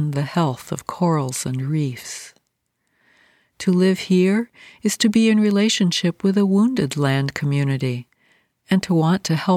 the health of corals and reefs. To live here is to be in relationship with a wounded land community and to want to help